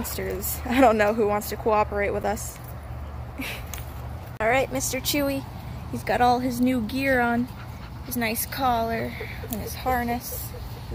monsters. I don't know who wants to cooperate with us. Alright, Mr. Chewy. He's got all his new gear on his nice collar and his harness.